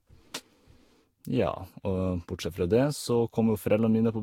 Ja, og bortsett fra det så kommer jo foreldrene mine på